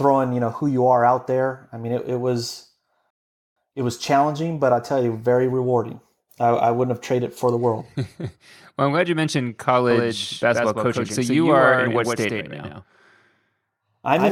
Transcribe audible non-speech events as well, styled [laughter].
throwing, you know, who you are out there. I mean, it, it was it was challenging, but I tell you, very rewarding. I, I wouldn't have traded for the world. [laughs] well, I'm glad you mentioned college basketball coaching. So you are in what state right now? I'm in